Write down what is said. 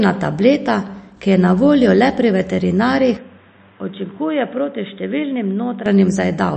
tableta, ki je na voljo le pri veterinarjih, učinkuje proti številnim notranjim zajedavcem,